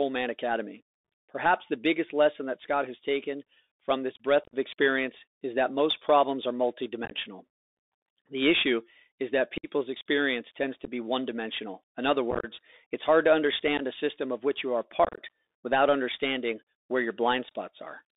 Whole Man Academy. Perhaps the biggest lesson that Scott has taken from this breadth of experience is that most problems are multidimensional. The issue is that people's experience tends to be one dimensional. In other words, it's hard to understand a system of which you are part without understanding where your blind spots are.